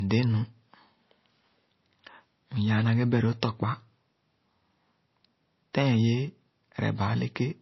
mdẽ-nu, myãã na ghe beh-lov tɔkpa. Tẽẽnyẽẽ ereba eleké,